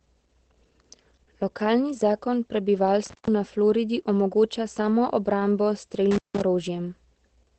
Lokalni zakon prebivalstvu na Floridi omogoča samoobrambo s strelnim orožjem.